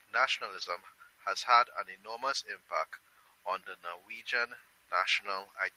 nationalism has had an enormous impact on the Norwegian national